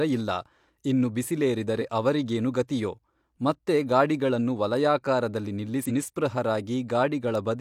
ಇಲ್ಲ, ಇನ್ನು ಬಿಸಿಲೇರಿದರೆ ಅವರಿಗೇನು ಗತಿಯೋ, ಮತ್ತೆ ಗಾಡಿಗಳನ್ನು ವಲಯಾಕಾರದಲ್ಲಿ ನಿಲ್ಲಿಸಿ ಎಲ್ಲರೂ ನಿಸ್ಪೃಹರಾಗಿ ಗಾಡಿಗಳ